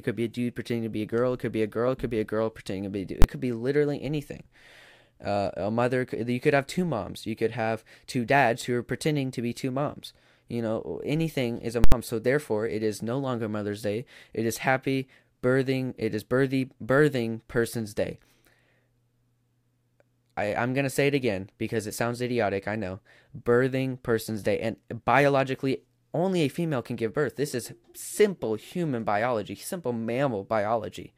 could be a dude pretending to be a girl. It could be a girl. It could be a girl pretending to be a dude. It could be literally anything. Uh, a mother. You could have two moms. You could have two dads who are pretending to be two moms you know anything is a mom so therefore it is no longer mother's day it is happy birthing it is birthing birthing person's day. I, I'm gonna say it again because it sounds idiotic, I know. Birthing person's day. And biologically only a female can give birth. This is simple human biology, simple mammal biology.